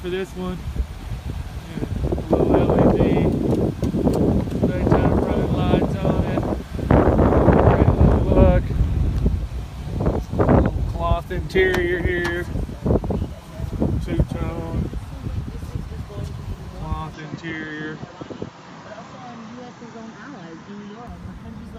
for this one. interior here. interior. But also on um, U.S.'s own allies in Europe, or countries